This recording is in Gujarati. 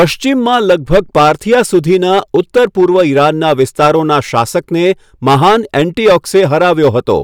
પશ્ચિમમાં લગભગ પાર્થિયા સુધીના ઉત્તર પૂર્વ ઈરાનના વિસ્તારોના શાસકને મહાન એન્ટિઓક્સે હરાવ્યો હતો.